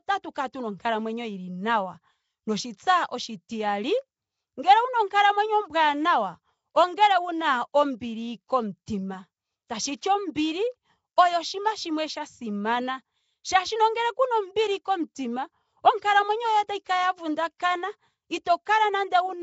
otatu kala tuna onkalamwenyo yili nawa. Noshitsa oshitiyali. ngele wuna onkalamwenyo ombwaanawa ongele wuna ombili komutima. Tashiti ombili oyo oshinima shimwe sha simana. molwaashoka ngele kuna ombili komutima onkalamwenyo yoye otayi kala yaa vundakana. Ito kala nando